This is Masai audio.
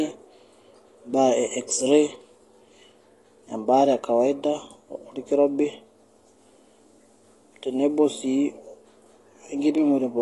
,imbaa e X-ray ,ebaare e kawaida orkirobi, tenebo si enkipimore